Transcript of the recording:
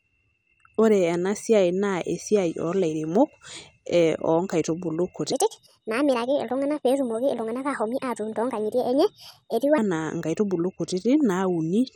Ore ena siai naa esiai oo ilairemok ee oo nkaitubulu kutitik naamiraki iltung'anak peetumoki iltung'anak aahomi aatun too nkang'itie enye, etiu enaa nkaitubulu kutitik nauni